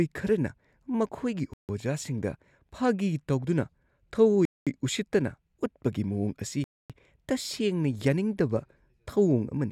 ꯈꯔꯅ ꯃꯈꯣꯏꯒꯤ ꯑꯣꯖꯥꯁꯤꯡꯗ ꯐꯥꯒꯤ ꯇꯧꯗꯨꯅ ꯊꯧꯋꯣꯏ ꯎꯁꯤꯠꯇꯅ ꯎꯠꯄꯒꯤ ꯃꯋꯣꯡ ꯑꯁꯤ ꯇꯁꯦꯡꯅ ꯌꯥꯅꯤꯡꯗꯕ ꯊꯧꯋꯣꯡ ꯑꯃꯅꯤ